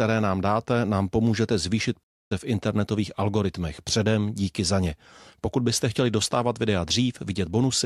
které nám dáte, nám pomůžete zvýšit v internetových algoritmech. Předem díky za ně. Pokud byste chtěli dostávat videa dřív, vidět bonusy,